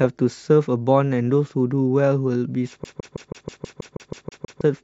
have to serve a bond and those who do well will be sponsored